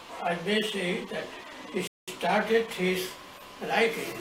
I may say that he started his writings